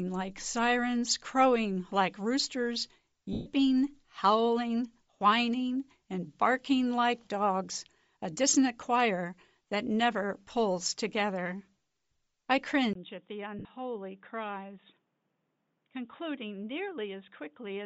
like sirens, crowing like roosters, yipping, howling, whining, and barking like dogs, a dissonant choir that never pulls together. I cringe at the unholy cries. Concluding nearly as quickly